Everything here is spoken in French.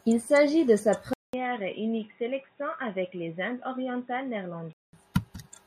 Il s'agit de sa première et unique sélection avec les Indes orientales néerlandaises.